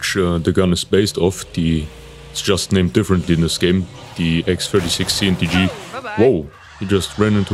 which uh, the gun is based off, the it's just named differently in this game. The X36C and the G. Whoa! He just ran into